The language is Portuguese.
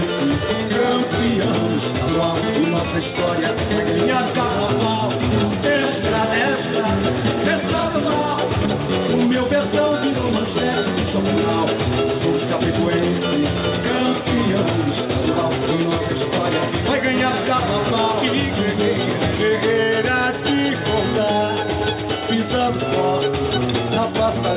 nossa história é criar carnaval. Extra, extra, sensacional. O meu verdão virou manchete do é jornal. Sou chapecoense, campeão estadual. E nossa história vai ganhar carnaval. E guerreiras, guerreiras de cortar. Pisando forte na